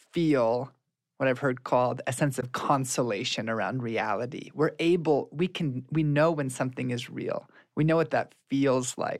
feel what I've heard called a sense of consolation around reality. We're able, we can, we know when something is real. We know what that feels like